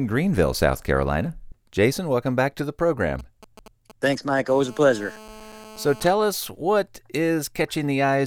in Greenville, South Carolina. Jason, welcome back to the program. Thanks, Mike. Always a pleasure. So tell us what is catching the eyes